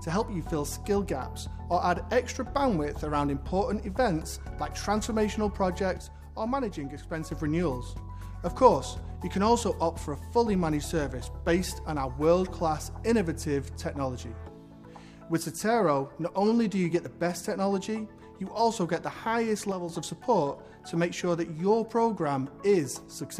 to help you fill skill gaps or add extra bandwidth around important events like transformational projects or managing expensive renewals. Of course, you can also opt for a fully managed service based on our world-class innovative technology. With Certero, not only do you get the best technology, you also get the highest levels of support to make sure that your program is